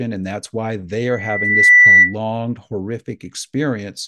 And that's why they are having this prolonged, horrific experience